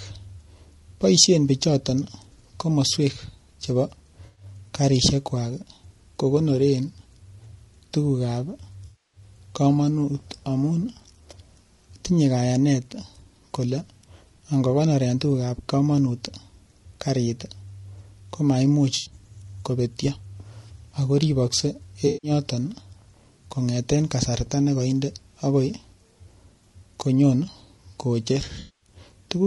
Boisien pichoton komoswek chebo karisiekwak kokonoren tugukab komonut amun tinye kayanet kole ingokonoren tugukab komonut karit komaimuch kobetio ago ripokse yoton kong'eten kasarta nekonde agoi konyon kocher. Tuguk